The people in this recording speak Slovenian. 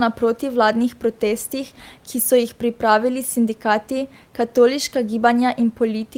na protivladnih protestih, ki so jih pripravili sindikati, katoliška gibanja in politiki,